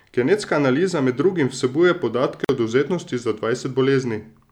Genetska analiza med drugim vsebuje podatke o dovzetnosti za dvajset bolezni.